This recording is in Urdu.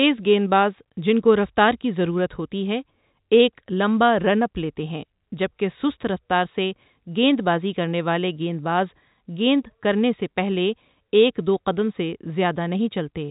تیز گیند باز، جن کو رفتار کی ضرورت ہوتی ہے، ایک لمبا رن اپ لیتے ہیں جب کہ سست رفتار سے گیند بازی کرنے والے گیند باز گیند کرنے سے پہلے ایک دو قدم سے زیادہ نہیں چلتے۔